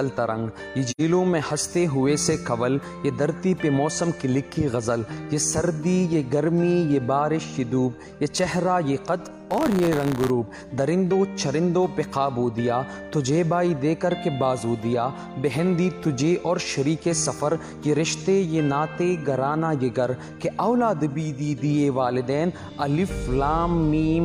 जल तरंग ये झीलों में हंसते हुए से खबल ये धरती पे मौसम की लिखी गज़ल ये सर्दी ये गर्मी ये बारिश ये धूप ये चेहरा ये कद और ये रंग रूप दरिंदो चरिंदो पे काबू दिया तुझे बाई देकर के बाजू दिया बहन दी तुझे और शरीक सफ़र ये रिश्ते ये नाते गराना ये गर के औलाद भी दी दिए वालदेन अलिफ लाम मीम